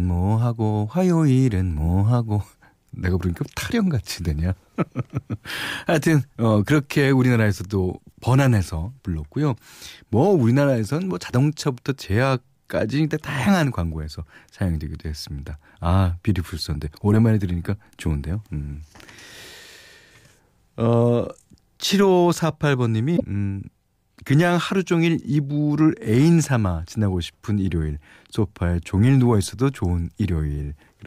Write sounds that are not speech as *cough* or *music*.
뭐 하고 화요일엔 뭐 하고 *laughs* 내가 부르니까 타령 같이 되냐. *laughs* 하여튼 어 그렇게 우리나라에서도 번안해서 불렀고요. 뭐 우리나라에선 뭐 자동차부터 제약 까지 다양한 광고에서 사용되기도 했습니다. 아, 비리풀선데 오랜만에 들으니까 좋은데요. 음. 어, 7548번님이 음, 그냥 하루 종일 이불을 애인 삼아 지나고 싶은 일요일 소파에 종일 누워 있어도 좋은 일요일